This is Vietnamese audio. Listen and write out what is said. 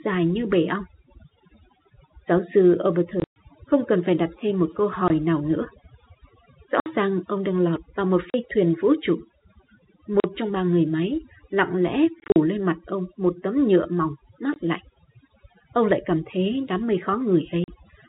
dài như bể ong. Giáo sư Oberter không cần phải đặt thêm một câu hỏi nào nữa. Rõ ràng ông đang lọt vào một phi thuyền vũ trụ. Một trong ba người máy lặng lẽ phủ lên mặt ông một tấm nhựa mỏng, mát lạnh. Ông lại cảm thấy đám mây khó người ấy